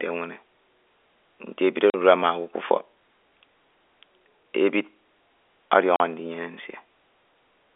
enwine. Nte ebid odude ma owu k’ufọk. Ebid ọdiọñọ ndinyene nsie